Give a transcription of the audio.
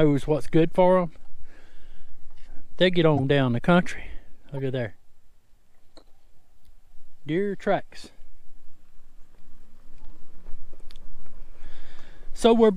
knows what's good for them they get on down the country. Look at there. Deer tracks. So we're